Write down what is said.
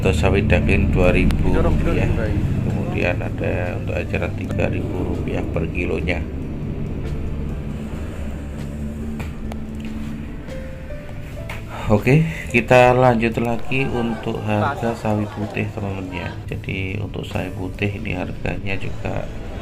sawi daging 2000 ya kemudian ada untuk ajaran 3000 rupiah per kilonya Oke kita lanjut lagi untuk harga sawi putih teman-teman ya jadi untuk sawi putih ini harganya juga